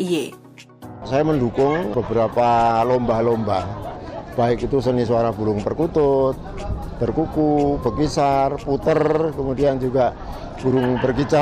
DIY. Saya mendukung beberapa lomba-lomba, baik itu seni suara burung perkutut, berkuku, berkisar, puter, kemudian juga burung berkicau,